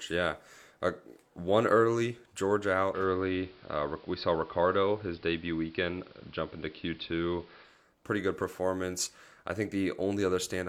yeah one early, George out early. Uh, we saw Ricciardo his debut weekend jump into Q two, pretty good performance. I think the only other standout